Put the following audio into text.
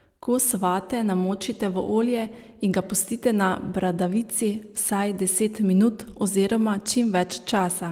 Kos vate namočite v olje in ga pustite na bradavici vsaj deset minut oziroma čim več časa.